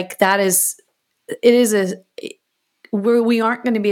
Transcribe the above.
like that is it is a we're, we aren't going to be